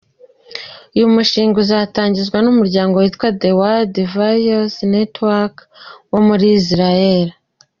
Uyu mushinga uzatangizwa n’umuryango witwa ‘The World Values Network’ wo muri Israel.